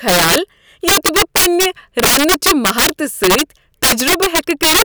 خیال ییٚتہ بہ پنٛنہ رنٛنہٕ چہ مہارتہ سۭتۍ تجربہٕ ہٮ۪کہٕ کٔرتھ